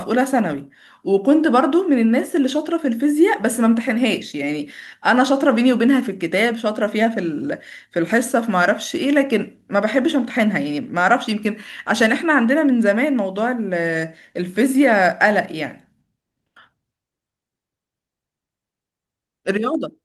في اولى ثانوي وكنت برضو من الناس اللي شاطره في الفيزياء بس ما امتحنهاش يعني انا شاطره بيني وبينها في الكتاب شاطره فيها في ال- في الحصه في ما اعرفش ايه لكن ما بحبش امتحنها يعني ما اعرفش يمكن عشان احنا عندنا من زمان موضوع ال- الفيزياء قلق يعني الرياضه